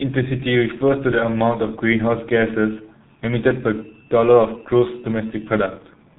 intensity refers to the amount of greenhouses gas emitted per dollar of gross domestic product